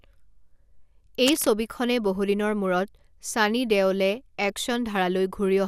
এই ছবিখনে বহুদিনৰ মূৰত ছানী দেওলে একশ্যন ধাৰালৈ ঘূৰি